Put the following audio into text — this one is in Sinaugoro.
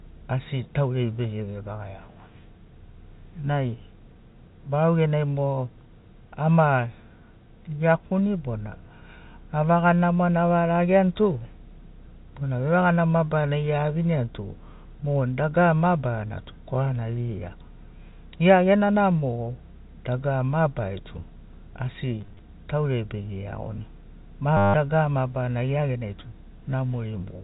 asi tauri ai bevevevaga iagorini nai barau genai mogo ama iakuni bona avaga namoani avaga rageani tu bona vevaga namo mabarana gia aviniani tu mogoni dagara mabarana tu korana gia gia gena namo dagara mabarari tu asi tauri ai bege iagoni dagara mabarana gia genai tu namori mogo.